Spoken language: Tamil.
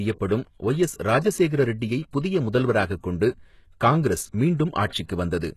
அறியப்படும் ஒய்எஸ் ராஜசேகர ரெட்டியைப் புதிய முதல்வராகக் கொண்டு காங்கிரஸ் மீண்டும் ஆட்சிக்கு வந்தது.